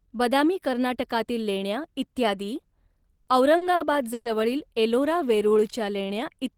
बदामी कर्नाटकातील लेण्या इ॰ औरंगाबादजवळील ऐलोरा वेरूळच्या लेण्या